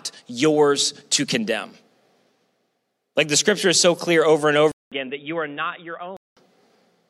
yours to condemn. Like the scripture is so clear over and over again that you are not your own.